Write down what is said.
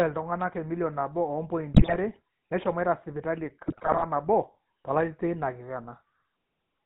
iltung'anak emillion nabo ompointi are neshomoita sipitali kata nabo tolari teina kikena